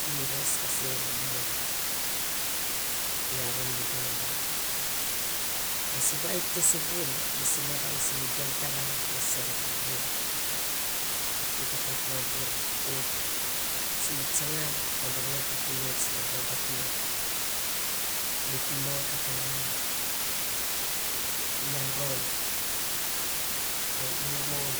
ni res kese nia nono laronon mi ina mon a sin va ta sinvun mi sinevai simi deng tala mi sore variriu i ta kapa mo bure ori sim tsanga ka banga kapinots na vabatia mi tino ta kalai arona ko inamon